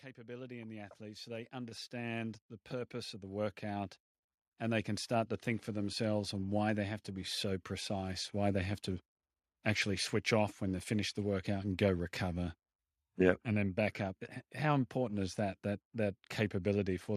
capability in the athletes, so they understand the purpose of the workout and they can start to think for themselves on why they have to be so precise, why they have to actually switch off when they finish the workout and go recover? Yeah. And then back up. How important is that, that, that capability for